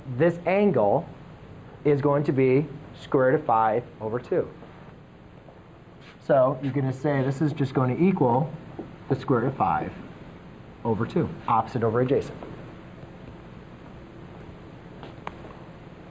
this angle is going to be square root of 5 over 2. So you're going to say this is just going to equal the square root of 5 over 2, opposite over adjacent.